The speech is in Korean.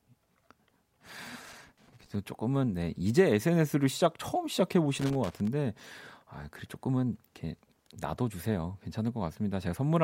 조금은 네 이제 SNS를 시작 처음 시작해 보시는 것 같은데 아, 그래 조금은 이렇게 놔둬주세요. 괜찮을 것 같습니다. 제가 선물